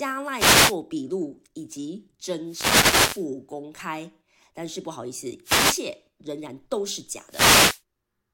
加赖做笔录以及侦查不公开。但是不好意思，一切仍然都是假的。